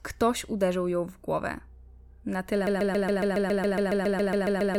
ktoś uderzył ją w głowę. Na tyle